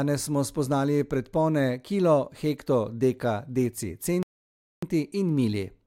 Danes smo spoznali predpone kilo, hekto, deka, deci, centi in mili.